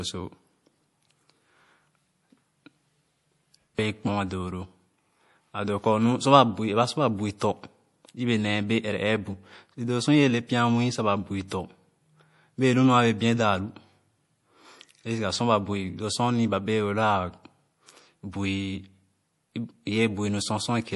bee kproa doo lo a doo kor nu eereba sorba bue tɔ̃ yebe nee bee ɛrɛ eebu do sor ebee le pys nuti sa ba bui tɔ̃ bee lu lua been daahu ee siga sor ba bui lo sor ni ba bee wereloo ah bui oyee buinor sor sor